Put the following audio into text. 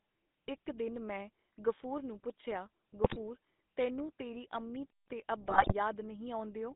ਇੱਕ ਦਿਨ ਮੈਂ ਗ਼ਫੂਰ ਨੂੰ ਪੁੱਛਿਆ, ਗ਼ਫੂਰ, ਤੈਨੂੰ ਤੇਰੀ ਅੰਮੀ ਤੇ ਅੱਬਾ ਯਾਦ ਨਹੀਂ ਆਉਂਦੇ.